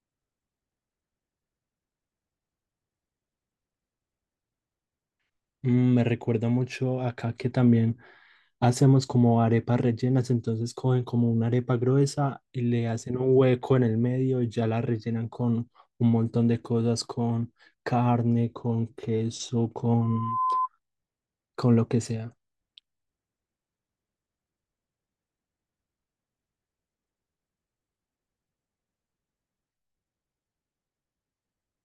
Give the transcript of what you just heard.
Mm, Me recuerda mucho acá que también hacemos como arepas rellenas, entonces cogen como una arepa gruesa y le hacen un hueco en el medio y ya la rellenan con un montón de cosas, con carne, con queso, con, con lo que sea.